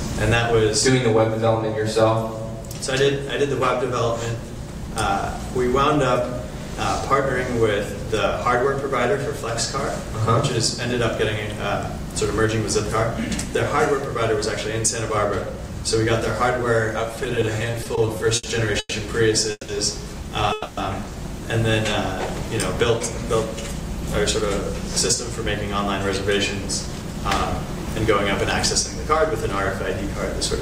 and that was... Doing the web development yourself? So I did, I did the web development. Uh, we wound up uh, partnering with the hardware provider for Flexcar, uh -huh. which is, ended up getting uh, sort of merging with Zipcar. Their hardware provider was actually in Santa Barbara. So we got their hardware, outfitted a handful of first generation Priuses, um, and then uh, you know built built our sort of system for making online reservations um, and going up and accessing the card with an RFID card, the sort